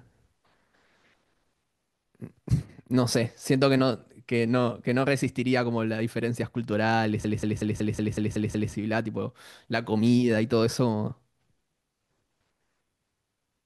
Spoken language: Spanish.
no sé, siento que no, que no, que no resistiría como las diferencias culturales y bla, tipo, la comida y todo eso